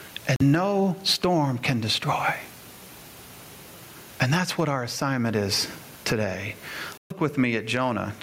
and no storm can destroy. And that's what our assignment is today. Look with me at Jonah